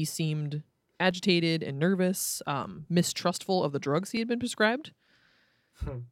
seemed agitated and nervous, um, mistrustful of the drugs he had been prescribed. Hmm.